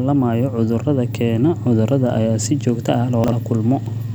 dagaalamayo cudurada keena cudurada ayaa si joogto ah loola kulmo.